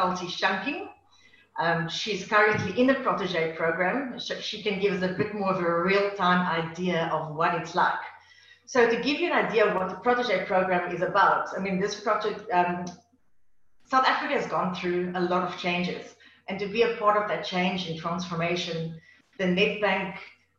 Kelsey Shungking. Um, she's currently in the protege program. So she can give us a bit more of a real time idea of what it's like. So to give you an idea of what the Protege program is about, I mean, this project, um, South Africa has gone through a lot of changes. And to be a part of that change and transformation, the Nedbank